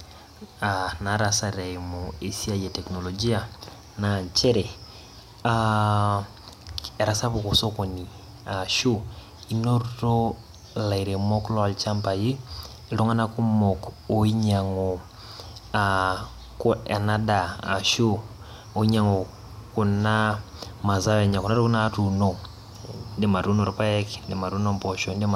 aaa naatasate eimu esiai e technologia aa enchre etasapuku esiai olchambai ashuu enoto sokoni ilainyiang'ak oinyiang'u ena daa ashu oinyiang'u kuna masaaa enye ashuu kuna tokitin naatuuno indiim atuuno irpaek indiim